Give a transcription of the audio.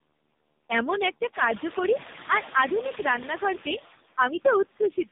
এমন একটা কার্যকরী আর আধুনিক রান্নাঘর পেয়ে আমি তো উচ্ছ্বসিত।